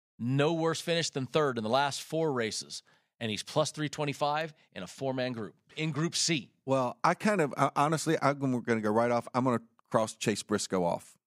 No worse finish than third in the last four races. And he's plus 325 in a four man group in Group C. Well, I kind of I, honestly, I'm going to go right off. I'm going to cross Chase Briscoe off.